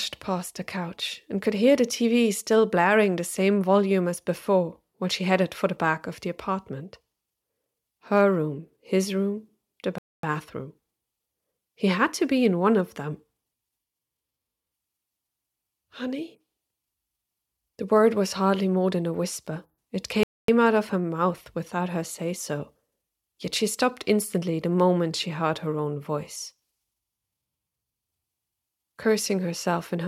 past the couch and could hear the TV still blaring the same volume as before when she headed for the back of the apartment. Her room, his room, the bathroom. He had to be in one of them. Honey? The word was hardly more than a whisper. It came out of her mouth without her say so, yet she stopped instantly the moment she heard her own voice cursing herself in her